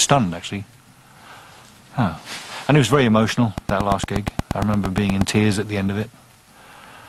stunned, actually. Oh. And it was very emotional, that last gig. I remember being in tears at the end of it.